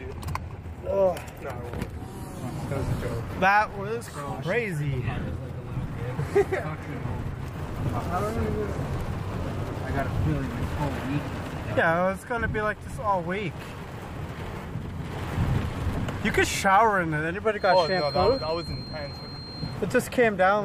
you. Oh no, I won't. That was a joke. That was so crazy. I got a feeling this whole week. Yeah, it's gonna be like this all week. You could shower in it. Anybody got oh, shampoo? No, that, was, that was intense. It just came down